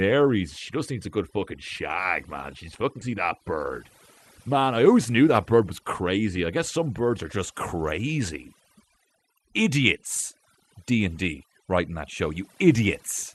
Daenerys, she just needs a good fucking shag, man. She's fucking that bird. Man, I always knew that bird was crazy. I guess some birds are just crazy idiots. D&D writing that show. You idiots.